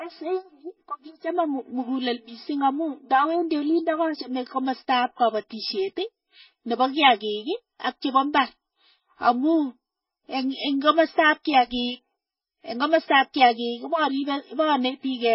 usa ini, ko ki chama mu- mukulel mising amu nda wendi olindok achame komastaap kapatisheti nepo kiakiik ak chepo imbar, amu eng' kimastaap kiakiik eng' komastaap kiakiik ko paripe ipanetikei